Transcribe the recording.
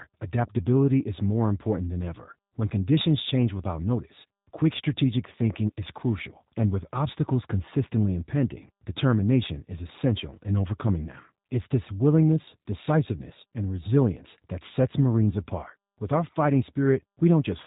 adaptability is more important than ever. When conditions change without notice, quick strategic thinking is crucial, and with obstacles consistently impending, determination is essential in overcoming them. It's this willingness, decisiveness, and resilience that sets Marines apart. With our fighting spirit, we don't just